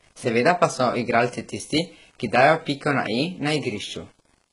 Seveda pa so igralci tisti, ki dajo piko na i na igrišču.